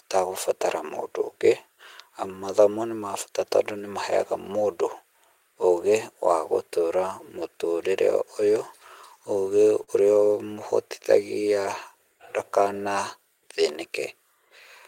atagũbatara mũndũ ũngĩ. Mathomo nĩ ma bata tondũ nĩmahega mũndũ ũgĩ wa mũtũrĩre ũyũ, ũgĩ ũrĩa ũmũhotithagia ndakanathĩnĩke.